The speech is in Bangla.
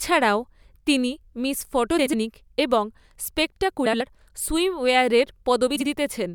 এছাড়াও, তিনি মিস ফটোজেনিক এবং স্পেক্টাকুলার সুয়িমওয়েয়ারের পদবি জিতেছেন।